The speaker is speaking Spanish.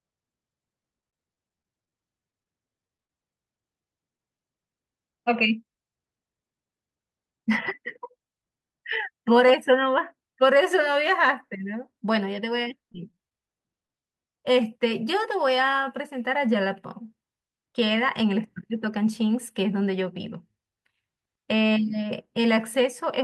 Ok. Por eso no vas, por eso no viajaste, ¿no? Bueno, yo te voy a decir. Este, yo te voy a presentar a Jalapão. Queda en el estado de Tocantins, que es donde yo vivo. Eh, el acceso es